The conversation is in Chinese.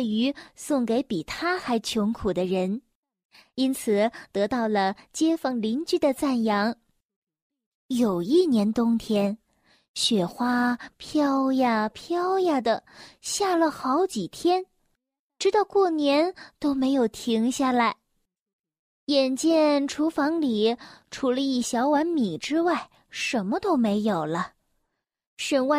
鱼送给比他还穷苦的人，因此得到了街坊邻居的赞扬。有一年冬天，雪花飘呀飘呀的下了好几天，直到过年都没有停下来。眼见厨房里除了一小碗米之外，什么都没有了，沈万